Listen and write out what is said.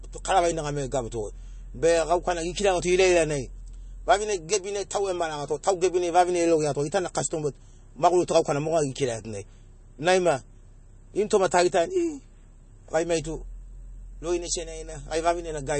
karavei nogamo eve gabuto goi be gukana gikiragiato ilailanai vavine gebinai tau emaragato goi tau gebinai vavine elogeato goi gitana kastom i tu gaukana mogo gikiragiato nai ma initoma ta gitaiani i gai mai tu rorina senagina gai vavinena gari